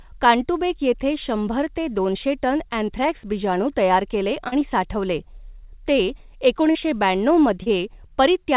Kantubek येथे शंभर ते दोनशे टन अँथ्रॅक्स बीजाणू तयार केले आणि साठवले, ते एकोणीसशे ब्याण्णऊ मध्ये परीत्यागीत